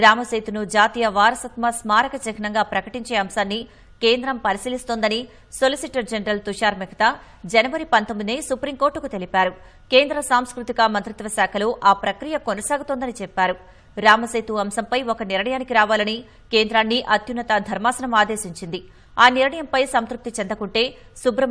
రామసేతును జాతీయ వారసత్వ స్మారక చిహ్నంగా ప్రకటించే అంశాన్ని కేంద్రం పరిశీలిస్తోందని సొలిసిటర్ జనరల్ తుషార్ మెహతా జనవరి పంతొమ్మిదిని సుప్రీంకోర్టుకు తెలిపారు కేంద్ర సాంస్కృతిక మంత్రిత్వ శాఖలో ఆ ప్రక్రియ కొనసాగుతోందని చెప్పారు రామసేతు అంశంపై ఒక నిర్ణయానికి రావాలని కేంద్రాన్ని అత్యున్నత ధర్మాసనం ఆదేశించింది ఆ నిర్ణయంపై సంతృప్తి చెందకుంటే సుబ్రహ్మణ్య